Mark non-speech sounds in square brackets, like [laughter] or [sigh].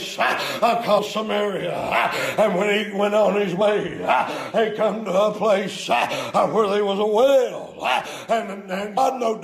called Samaria. And when he went on his way, [laughs] he come to a place uh, where there was a well. And, and God knew